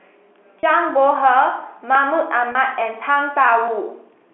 Zhang Bohe Mahmud Ahmad and Tang Da Wu